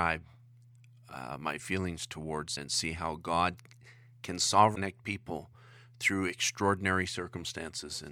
uh, my feelings towards and see how God can sovereignly connect people through extraordinary circumstances